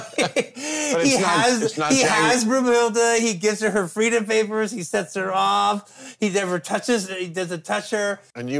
he not, has he has Broomhilda. He gives her her freedom papers. He sets her off. He never touches. He doesn't touch her. And you